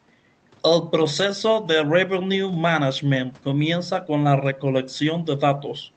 El proceso de Revenue Management comienza con la recolección de datos.